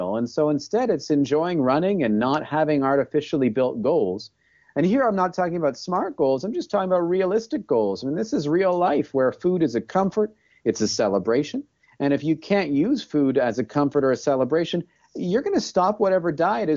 And so instead, it's enjoying running and not having artificially built goals. And here I'm not talking about smart goals, I'm just talking about realistic goals. I mean, this is real life where food is a comfort, it's a celebration. And if you can't use food as a comfort or a celebration, you're going to stop whatever diet is